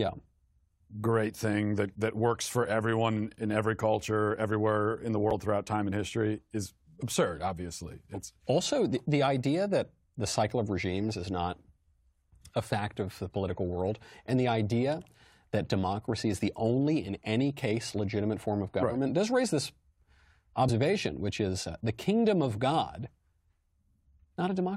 yeah great thing that that works for everyone in every culture everywhere in the world throughout time and history is absurd obviously it's also the, the idea that the cycle of regimes is not a fact of the political world and the idea that democracy is the only in any case legitimate form of government right. does raise this observation which is uh, the kingdom of god not a